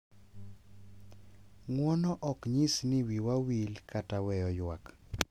Ng’uono ok nyis ni wiwa wil kata weyo ywak,